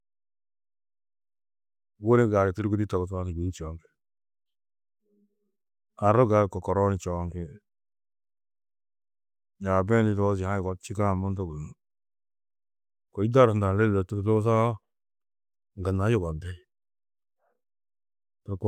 wuni gali tûrgudi togusoo ni gûdi čoŋgi, arru gali kokoruo ni čoŋgi yaabi-ĩ di luwo yina čîkã mundu gunú. Kôi dor hundã ledudo tûrtu togusoo gunna yugondi. To koo